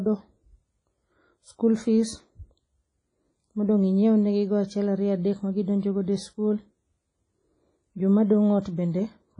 godo school fees, modong' inyiew ne gi go achiel ariyo adek ma gidonjo godo e skul. Joma dong' ot bende